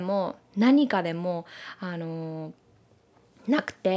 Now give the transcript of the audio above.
も何かでもあのなくて